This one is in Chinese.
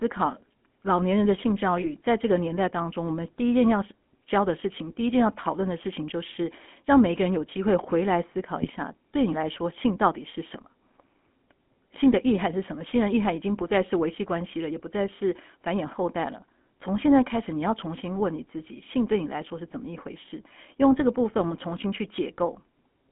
考老年人的性教育，在这个年代当中，我们第一件要教的事情，第一件要讨论的事情，就是让每个人有机会回来思考一下：，对你来说，性到底是什么？性的意涵是什么？性的意涵已经不再是维系关系了，也不再是繁衍后代了。从现在开始，你要重新问你自己：，性对你来说是怎么一回事？用这个部分，我们重新去解构